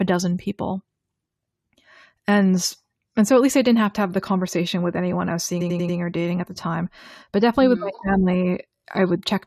a dozen people, and and so at least I didn't have to have the conversation with anyone I was seeing or dating at the time. But definitely with my mm. family, I would checked